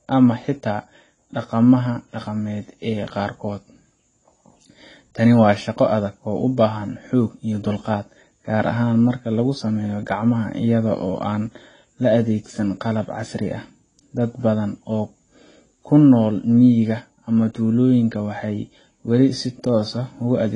ama xitaa dhaqamada dhaqameed ee qaarkood. Tani waa shaqo adag oo u baahan xoog iyo dulqaad, gaar ahaan marka lagu sameeyo gacmaha iyada oo aan la adeegsan qalab casri ah. Dad badan oo ku nool miyiga ama tuulooyinka waxay wali si toos ah u